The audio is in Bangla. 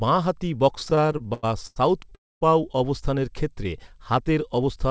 বাঁ হাতি বক্সার বা সাউথপাউ অবস্থানের ক্ষেত্রে হাতের অবস্থান